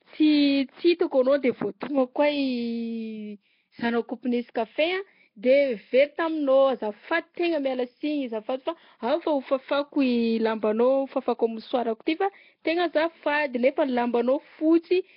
tsy tsy hitako anao de voadonako koa i zana-kaopy nisy kafe a de very taminao. Azafady tegna miala siny azafady fa ao fa hofafako i lambanao, fafako a'mosoarako ty fa tegna azafady, nefa ny lambanao fotsy,